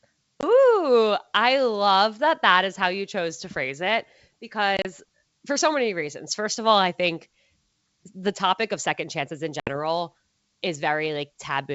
Ooh, I love that that is how you chose to phrase it because for so many reasons. First of all, I think the topic of second chances in general is very like taboo.